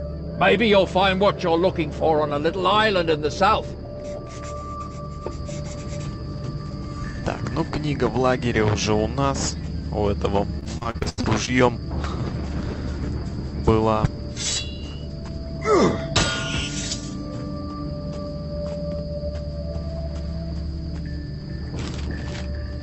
Maybe you'll find what you're looking for on a little island in the south. Так, ну книга в лагере уже у нас, у этого мага с ружьем была.